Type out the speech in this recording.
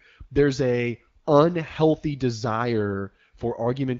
there's a unhealthy desire for argumentation